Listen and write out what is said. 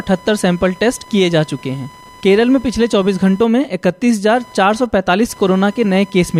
अठहत्तर sample test किए जा चुके हैं केरल में पिछले 24 घंटों में इकतीस हज़ार चार सौ पैंतालीस कोरोना के नए केस